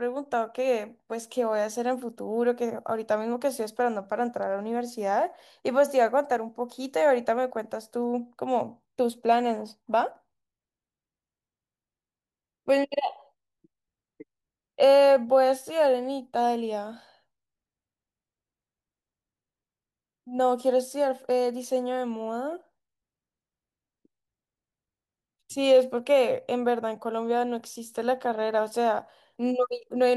preguntado que, pues, qué voy a hacer en futuro, que ahorita mismo que estoy esperando para entrar a la universidad, y pues te iba a contar un poquito y ahorita me cuentas tú como tus planes, ¿va? Pues mira, eh, voy a estudiar en Italia. No, quiero estudiar eh, diseño de moda. Sí, es porque en verdad en Colombia no existe la carrera, o sea, no hay, no hay